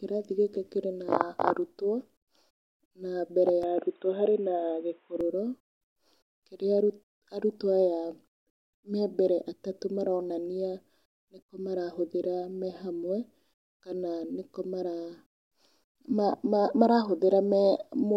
kĩrathi gĩkĩ kĩrĩ na arutwo na mbere ya arutwo harĩ na gĩkũrũro kĩrĩa arutwo aya me mbere atatũ maronania marahũthĩra me hamwe na nĩkĩo marahũthĩra me